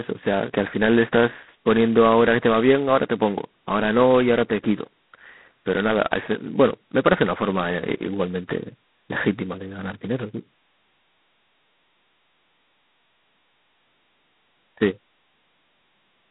eso, o sea, que al final le estás poniendo ahora que te va bien, ahora te pongo, ahora no y ahora te quito. Pero nada, al fin- bueno, me parece una forma eh, igualmente legítima de ganar dinero. ¿no? Sí,